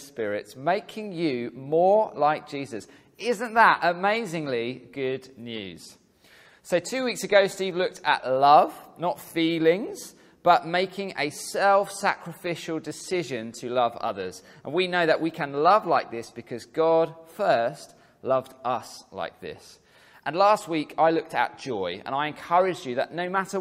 Spirit, making you more like Jesus. Isn't that amazingly good news? So, two weeks ago, Steve looked at love, not feelings but making a self sacrificial decision to love others. And we know that we can love like this because God first loved us like this. And last week I looked at joy and I encouraged you that no matter